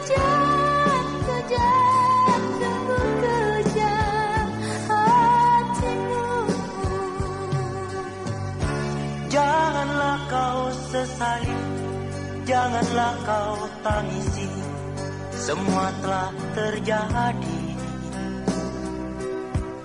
Janganlah kau sesali Janganlah kau tangisi Semua telah terjadi